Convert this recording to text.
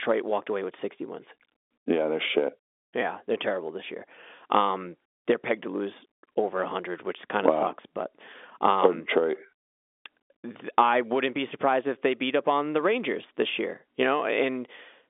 Detroit walked away with 60 wins. Yeah, they're shit. Yeah, they're terrible this year. Um, they're pegged to lose over 100, which kind of wow. sucks. But um, Detroit. I wouldn't be surprised if they beat up on the Rangers this year. You know, and